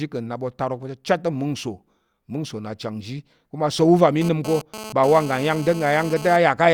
ka̱ nnap otarok pa̱ chichat te mung nso, mung nso nna chang ji ka̱kul asa̱l va mi nəm ko ba wa ngga nyang ta̱ ngga nyang ta̱ te á yà ká̱